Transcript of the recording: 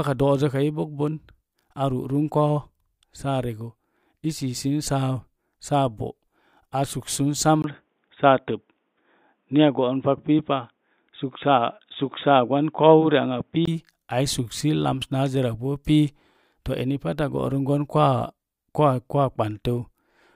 waka doozək kai a ru'run kon saa regə ai sii sin saab saa bo’ a sukssun sanir saa teb ni go'on pak pipa suksaa gwan kowuwak pii ayi lams na zerak pii gwan kouwa ɓantəu